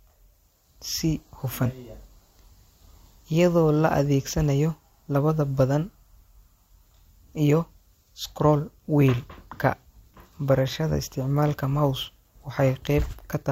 si hufan, iyadoo la adeegsanayo labada badhan iyo scroll wheel-ka. Barashada isticmaalka mouse waxay qayb ka